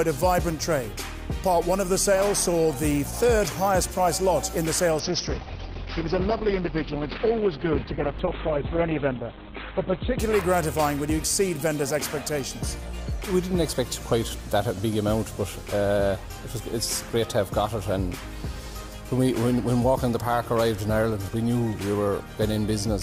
a vibrant trade. Part one of the sale saw the third highest priced lot in the sale's history. He was a lovely individual, and it's always good to get a top price for any vendor, but particularly gratifying when you exceed vendors' expectations. We didn't expect quite that big amount, but uh, it was, it's great to have got it, and when, we, when, when Walk In The Park arrived in Ireland, we knew we were been in business